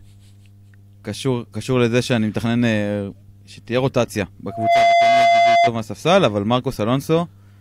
קשור, קשור לזה שאני מתכנן אה, שתהיה רוטציה בקבוצה, וכן יהיה גיבוי טוב מהספסל, אבל מרקוס אלונסו,